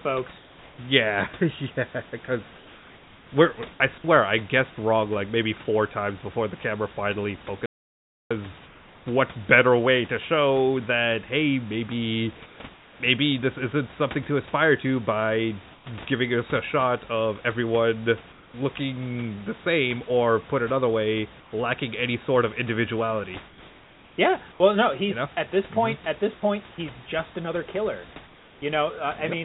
folks. Yeah, yeah, because we're. I swear, I guessed wrong like maybe four times before the camera finally focused Because what better way to show that hey, maybe, maybe this isn't something to aspire to by giving us a shot of everyone looking the same, or put another way, lacking any sort of individuality. Yeah. Well, no, he's you know? at this mm-hmm. point. Mm-hmm. At this point, he's just another killer. You know, uh, yep. I mean,